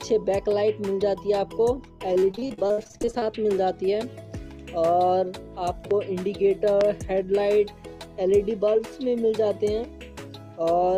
पीछे back light मिल जाती है आपको एलईडी बल्ब्स के साथ मिल जाती है और आपको इंडिकेटर हेडलाइट एलईडी बल्ब्स में मिल जाते हैं